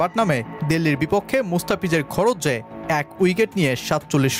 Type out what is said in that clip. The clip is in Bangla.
বিশাখাপাটনামে দিল্লির বিপক্ষে মুস্তাফিজের খরচ যে এক উইকেট নিয়ে সাতচল্লিশ